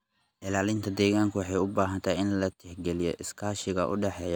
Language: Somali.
Ilaalinta deegaanka waxay u baahan tahay in la tixgeliyo iskaashiga u dhaxeeya